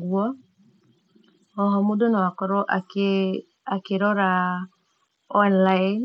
nguo, oho mũndũ no akorwo akĩ, akĩrora online